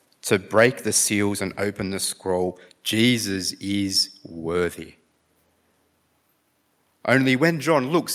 to break the seals and open the scroll. Jesus is worthy. Only when John looks,